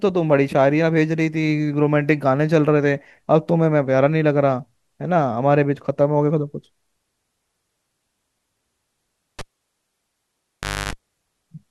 तो तुम बड़ी शायरियां भेज रही थी रोमांटिक गाने चल रहे थे अब तुम्हें मैं प्यारा नहीं लग रहा है ना हमारे बीच खत्म हो गया तो कुछ